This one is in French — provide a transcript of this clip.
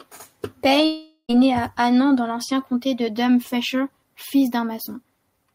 Payne né à Annan dans l'ancien comté du Dumfriesshire, fils d'un maçon.